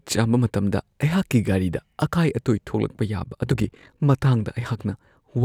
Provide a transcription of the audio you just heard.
ꯆꯥꯝꯕ ꯃꯇꯝꯗ ꯑꯩꯍꯥꯛꯀꯤ ꯒꯥꯔꯤꯗ ꯑꯀꯥꯏ-ꯑꯇꯣꯏ ꯊꯣꯛꯂꯛꯄ ꯌꯥꯕ ꯑꯗꯨꯒꯤ ꯃꯇꯥꯡꯗ ꯑꯩꯍꯥꯛꯅ